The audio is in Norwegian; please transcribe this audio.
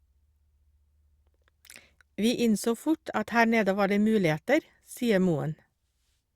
Vi innså fort at her nede var det muligheter, sier Moen.